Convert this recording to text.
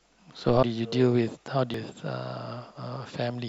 so did you deal with how did with uh uh family